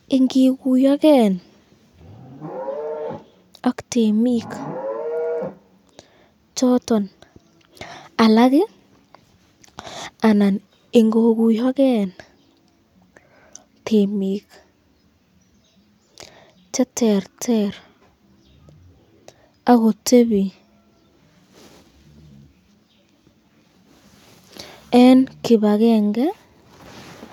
Ingikuyoken ak temik choton alak alan ingikuyoken temik cheterter akotepi eng kipakenge,